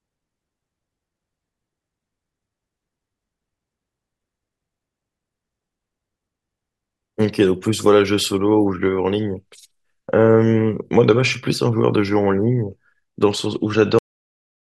Ok, donc plus voilà jeu solo ou jeu en ligne. Euh, moi, de base, je suis plus un joueur de jeux en ligne, dans le sens où j'adore